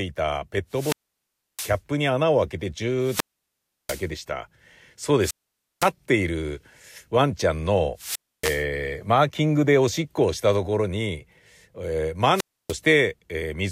いたペップに穴を開けてジュでした。そうているワンちゃんの、えー、マーキングでおしっこをしたところに、えー、マして、えー、水